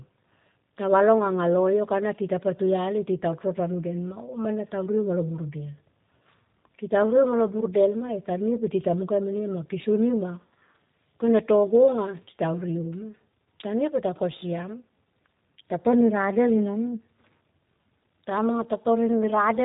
Ta valong ango loyok ana tita pa to yali tita utor tanu den ma oh mana ta vriou molol bundel. Tita vriou molo bundel ma yo ta nir pe tita mung komia mene yo ma ke soni ma kene to go nga tita vriou ma tanir pe ta mung ko siam tato neradel ena ma. Tim ang ta to ne radel